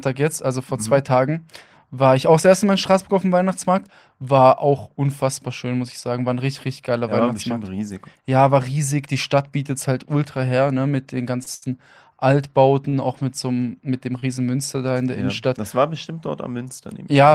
Sonntag jetzt, also vor mhm. zwei Tagen, war ich auch das erste Mal in Straßburg auf dem Weihnachtsmarkt. War auch unfassbar schön, muss ich sagen. War ein richtig, richtig geiler ja, Weihnachtsmarkt. War riesig. Ja, war riesig. Die Stadt bietet es halt ultra her, ne, mit den ganzen Altbauten, auch mit, so mit dem riesen Münster da in der ja, Innenstadt. Das war bestimmt dort am Münster. Ja,